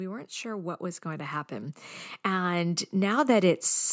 we weren't sure what was going to happen. And now that it's such